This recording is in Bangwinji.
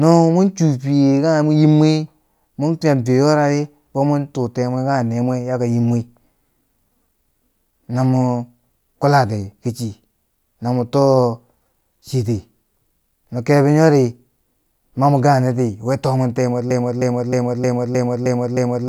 No mon chuu fiye kangha mo yiim mwi, mon fiyam fiye yoradi, bo mwan tuu tee mwe kangha nee mwe yakon yiim mwi, na mo kulati ki chi, na mo too chiti no kebo nyori ma mwa ganeti we tomwen tee mweti